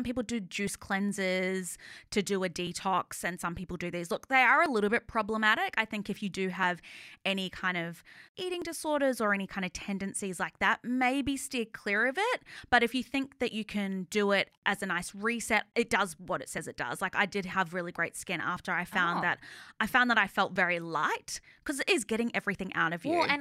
people do juice cleanses to do a detox, and some people do these. Look, they are a little bit problematic. I think if you do have any kind of eating disorders or any kind of tendencies like that, maybe steer clear of it. But if you think that you can do it as a nice reset, it does what it says it does. Like I did have really great skin after I found oh. that I found that I felt very light because it is getting everything out of you. Well, and